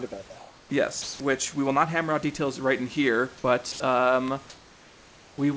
about that. Yes, which we will not hammer out details right in here, but um, we